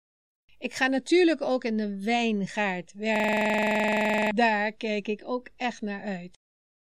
Ik ga natuurlijk ook in de wijngaard werken. Daar kijk ik ook echt naar uit.